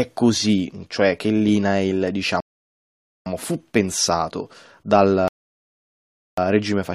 così, cioè che l'INAIL diciamo, fu pensato dal regime